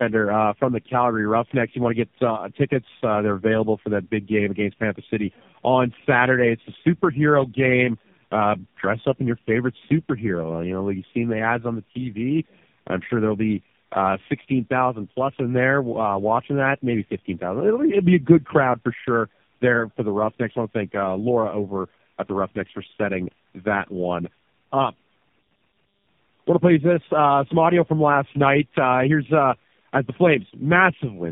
uh, from the Calgary Roughnecks. You want to get uh, tickets? Uh, they're available for that big game against Panther City on Saturday. It's a superhero game. Uh, dress up in your favorite superhero. Uh, you know, you've seen the ads on the TV. I'm sure there'll be uh, 16,000 plus in there uh, watching that, maybe 15,000. It'll be, it'll be a good crowd for sure there for the Roughnecks. I want to thank uh, Laura over at the Roughnecks for setting that one up. Want to play this uh, some audio from last night? Uh, here's uh, as the Flames massive win.